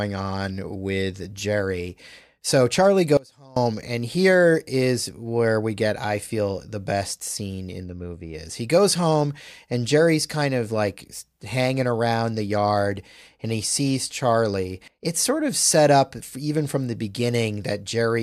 on with Jerry. So Charlie goes home, and here is where we get, I feel, the best scene in the movie is. He goes home, and Jerry's kind of like hanging around the yard, and he sees Charlie. It's sort of set up, even from the beginning, that Jerry